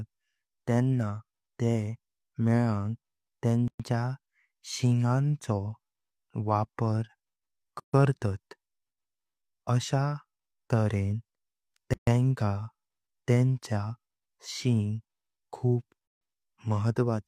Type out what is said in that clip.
तेंका तेह मेळां तेंच शिंगांचो वापर करतात, अशा तऱ्हें तेंका तेंच शिंग खूप महत्वाचो